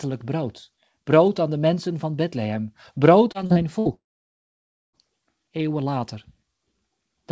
letterlijk brood. Brood aan de mensen van Bethlehem, brood aan zijn volk. Eeuwen later